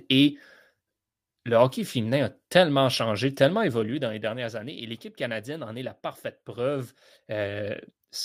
et le hockey féminin a tellement changé, tellement évolué dans les dernières années et l'équipe canadienne en est la parfaite preuve. Euh,